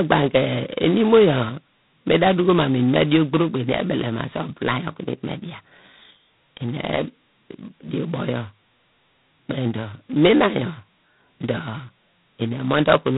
ogbakini eni imo yor me da doku ma mu eni me di ogburo yor kpei, eni ebelem se ibilainy yor dia eni ede ubo yor kpeiny dor mina yor dor eni emonde okunu